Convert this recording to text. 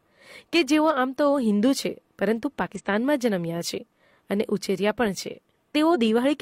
કે જેઓ આમ તો હિન્દુ છે પરંતુ પાકિસ્તાનમાં જન્મ્યા છે અને ઉછેર્યા પણ છે તેઓ દિવાળી